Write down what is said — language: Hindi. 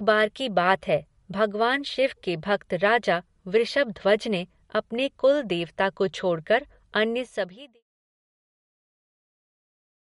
बार की बात है, भगवान शिव के भक्त राजा वृषभध्वज ने अपने कुल देवता को छोड़कर अन्य सभी देवताओं की पूजा पर प्रतिबंध लगा